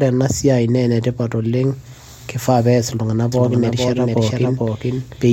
ena siai naa ene tipat oleng kifaa peas iltunganak pooki erishata pookin